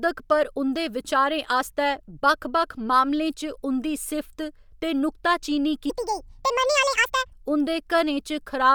पर उं'दे विचारें आस्तै बक्ख बक्ख मामलें च उं'दी सिफ्त ते नुक्ताचीनी कीती गेई, ते मरने आह्‌‌‌लें आस्तै उं'दे घरें च खराब